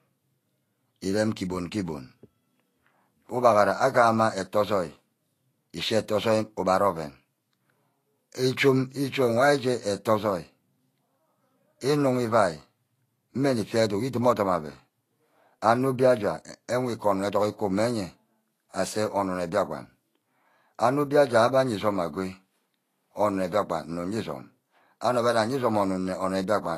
nne erem ke íbon-ke-íbon. ubagara oven hara agam-ma etho ojoi. eshi etho ojoi ugbara oven echum wey ari eje etho ojoi. enuggi îvai. mmeni ífíat edug ídímí osunme amme. ano-bia aja. enu ku mme educk enyea asa onun bíakpan. ano-obia aja aye ízum agoi. onun bíakpan nní íya ízum onun wor aye ízum onun biakpan